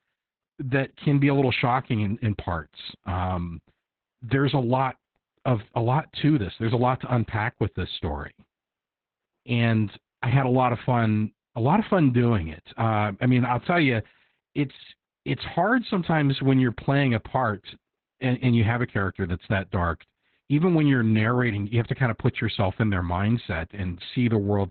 that can be a little shocking in, in parts. Um, there's a lot of a lot to this. There's a lot to unpack with this story, and I had a lot of fun. A lot of fun doing it. Uh, I mean, I'll tell you, it's it's hard sometimes when you're playing a part and, and you have a character that's that dark, even when you're narrating, you have to kind of put yourself in their mindset and see the world